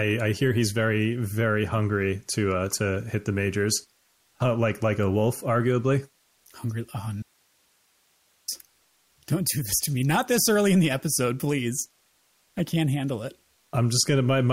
I, I hear he's very, very hungry to uh, to hit the majors. Uh, like like a wolf, arguably. Hungry? Oh no, don't do this to me. Not this early in the episode, please. I can't handle it. I'm just gonna my my